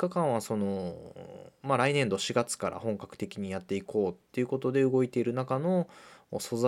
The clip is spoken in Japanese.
日間はその、まあ、来年度4月から本格的にやっていこうっていうことで動いている中の素